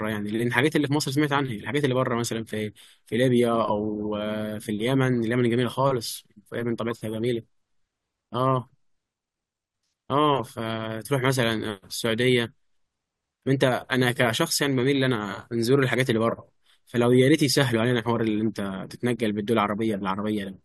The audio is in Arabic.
يعني لان الحاجات اللي في مصر سمعت عنها الحاجات اللي بره مثلا في في ليبيا او آه، في اليمن اليمن جميله خالص اليمن طبيعتها جميله اه اه فتروح مثلا السعوديه انت انا كشخص يعني بميل ان انا نزور الحاجات اللي بره فلو يا ريت يسهلوا علينا حوار اللي انت تتنقل بالدول العربيه بالعربيه ده